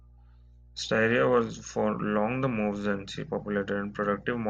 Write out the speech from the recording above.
Styria was for long the most densely populated and productive